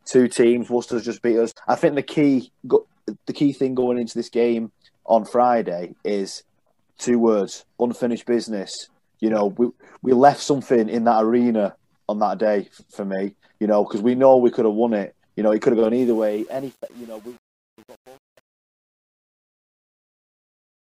Two teams. Worcester's just beat us. I think the key, the key thing going into this game on Friday is two words unfinished business you know we, we left something in that arena on that day for me you know because we know we could have won it you know it could have gone either way any you know we we've got both spectrums of fans here we've got we've got ginger we've got us